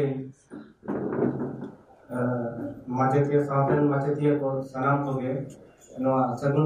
माचेतिया सावते माचेतिया को सलाम को आज